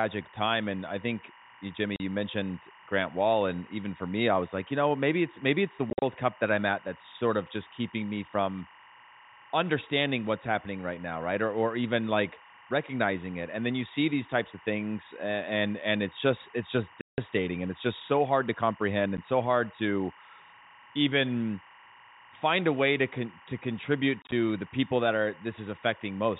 time, and I think Jimmy, you mentioned Grant Wahl, and even for me, I was like, you know, maybe it's maybe it's the World Cup that I'm at that's sort of just keeping me from understanding what's happening right now, right? Or or even like recognizing it and then you see these types of things and and it's just it's just devastating and it's just so hard to comprehend and so hard to even find a way to con- to contribute to the people that are this is affecting most